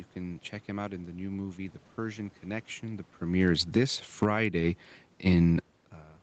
can check him out in the new movie, The Persian Connection. The premiere is this Friday in uh, the